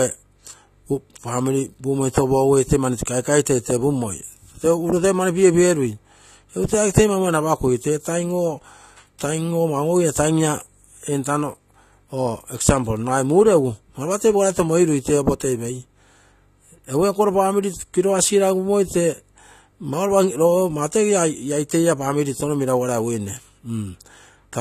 famili pumo oito pugu ite mani kaikai tetepunmoi tee puregu toi mani behavior eerui egu tee aike toi maumani apaku tee taim ogo taim ogo mau on-ogui ee taim ia entano or example nagai mure ugu mau lopa toi pogoraito mairui tee opo toi pei egu ekoro famili ikorogasi sirai un-upumoi tee mau lopa loge ogo toi mau agi ia ite ia famili touno melagu sirai uine taa